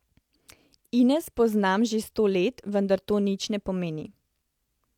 Ines poznam že sto let, vendar to nič ne pomeni.